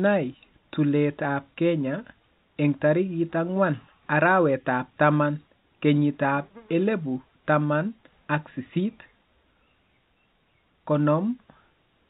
tulet ab Kenya eng'tarik ang'wan arawet ab taman kenyit ab elipu taman ak sisit ,konom